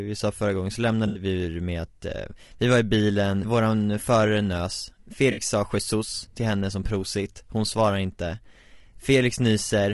vi sa förra gången så lämnade vi med att eh, vi var i bilen, våran förare nös Felix sa Jesus till henne som prosit, hon svarar inte Felix nyser,